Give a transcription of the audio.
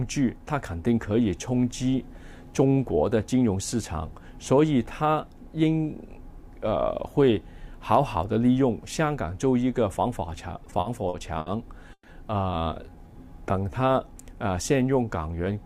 具，它肯定可以冲击中国的金融市场，所以它应呃会好好的利用香港做一个防火墙、防火墙，啊，等它啊先用港元